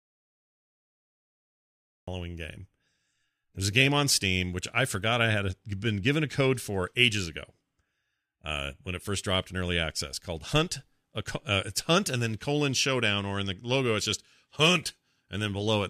i following game there's a game on Steam which I forgot I had a, been given a code for ages ago uh, when it first dropped in early access called Hunt. uh, it's Hunt and then colon Showdown, or in the logo it's just Hunt and then below it